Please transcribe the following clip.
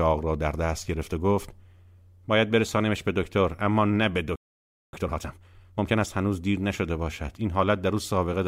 چاق را در دست گرفت و گفت باید برسانمش به دکتر اما نه به دکتر حاتم ممکن است هنوز دیر نشده باشد این حالت در او سابقه